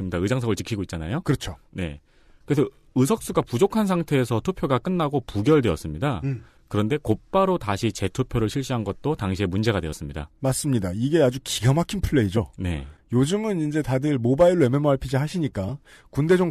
지금 다 의장석을 지키고 있잖아요. 그렇죠. 네. 그래서 의석수가 부족한 상태에서 투표가 끝나고 부결되었습니다. 음. 그런데 곧바로 다시 재투표를 실시한 것도 당시에 문제가 되었습니다. 맞습니다. 이게 아주 기가 막힌 플레이죠. 네. 요즘은 이제 다들 모바일로 MMORPG 하시니까 군대 좀